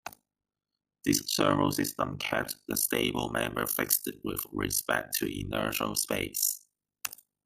This servo system kept the stable member fixed with respect to inertial space.